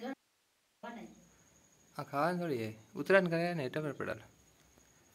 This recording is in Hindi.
हाँ खावा थोड़ी है उतरान करे ना हेटे पर पड़ा